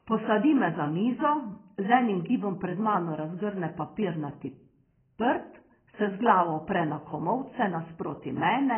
Posadi me za mizo, z enim gibom pred mano razgrne papirnati prt, se z glavo opre na komolce nasproti mene